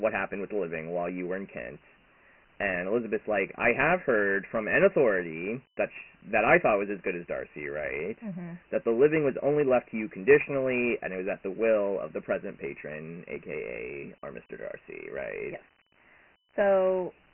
what happened with the living while you were in Kent? And Elizabeth's like, I have heard from an authority that sh- that I thought was as good as Darcy, right? Mm-hmm. That the living was only left to you conditionally, and it was at the will of the present patron, aka our Mister Darcy, right? Yes. So